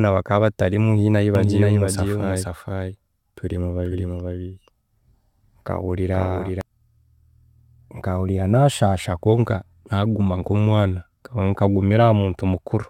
baka batarimu hiine ahi bagiire omusafaari turimu babiri, nkahurira nkahurira naashaasha konka naaguma nk'omwana, nkagumira aha muntu mukuru